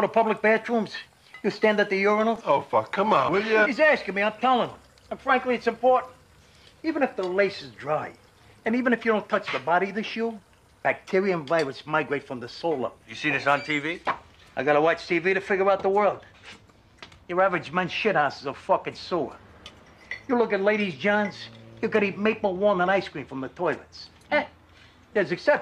to public bathrooms? You stand at the urinal? Oh, fuck, come on, will you? He's asking me, I'm telling him. And frankly, it's important. Even if the lace is dry, and even if you don't touch the body of the shoe, bacteria and virus migrate from the sole up. You see this on TV? I gotta watch TV to figure out the world. Your average man's shithouse is a fucking sewer. You look at ladies' johns, you could eat maple walnut ice cream from the toilets. Eh, there's exceptions.